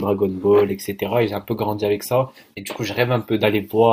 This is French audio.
Dragon Ball, etc. Et j'ai un peu grandi avec ça. Et du coup, je rêve un peu d'aller voir